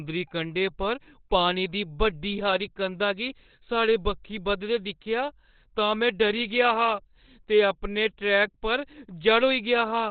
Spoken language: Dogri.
कंढे पर पानी दी बड्डी हारी कंधा गी साढ़े बक्खी बधदे दिक्खेआ तां में डरी गेआ हा ते अपने ट्रैक पर जड़ होई गेआ हा।